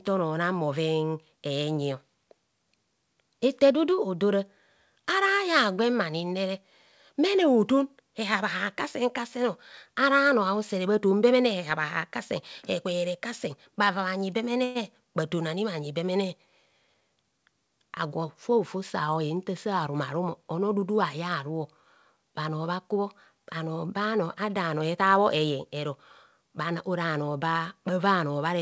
nta onor ana bhoven enyi eto edudu odora ara aya gwen aninere mene hoton ehabhahah kasen kase no ara no ausere bhaton bemene ehabhahab kasen ekpere kasen bhava bhanyi bemene bhaton ani bhayi bemene agwo hofofo sa aonyen ntasarumarum ono dudu aye aru bhanor bhakubho. badanor etabho eyen oro no bhava bhanor bhare